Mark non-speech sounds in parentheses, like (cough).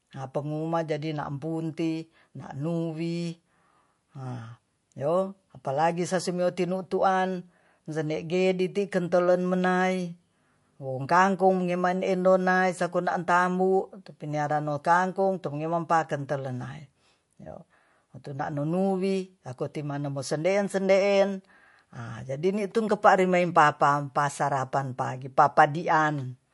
ngapongu uma jadi na punti na'nuwi (noise) na yo apalagi (noise) sasembio tinutuan (noise) jene gediti kentelen menai (noise) wong kangkong ngeman endonai (noise) sakona tambu tapiyarano kangkong (noise) tungmiwopangke ya tengkelen nai (noise) atona nunuwi (noise) akotimano mo sendeen-sendeen (noise) a jadi ni'tum kempareem papaw pas sarapan pagi papadiani